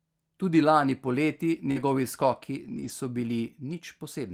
Tudi lani poleti njegovi skoki niso bili nič posebnega.